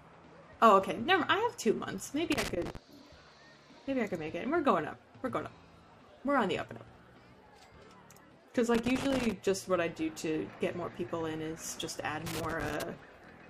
Oh, okay. Never. I have two months. Maybe I could. Maybe I could make it. And we're going up. We're going up. We're on the up and up. Because, like, usually just what I do to get more people in is just add more, uh...